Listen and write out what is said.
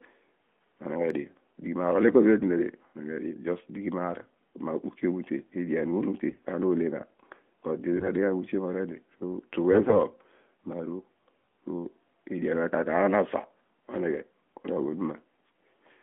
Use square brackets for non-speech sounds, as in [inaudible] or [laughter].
oneghe dio. orol ekua dalade oueghedio. dighi mobam aar [unintelligible] tuugh ezo marugh po ediano kaar karr la ana va po ughe onogho onuma